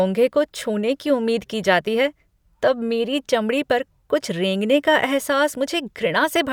को छूने की उम्मीद की जाती है तब मेरी चमड़ी पर कुछ रेंगने का अहसास मुझे घृणा से भर